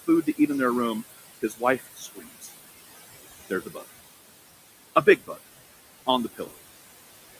food to eat in their room, his wife screams. There's a bug, a big bug on the pillow.